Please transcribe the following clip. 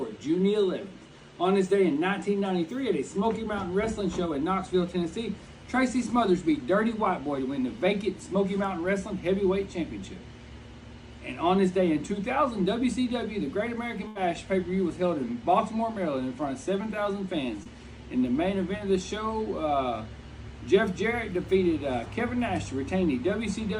June 11th. On this day in 1993 at a Smoky Mountain Wrestling show in Knoxville, Tennessee, Tracy Smothers beat Dirty White Boy to win the vacant Smoky Mountain Wrestling Heavyweight Championship. And on this day in 2000, WCW, the Great American Bash pay-per-view was held in Baltimore, Maryland in front of 7,000 fans. In the main event of the show, uh, Jeff Jarrett defeated uh, Kevin Nash to retain the WCW